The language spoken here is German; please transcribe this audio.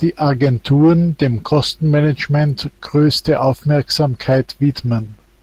die Agenturen dem Kostenmanagement größte Aufmerksamkeit widmen.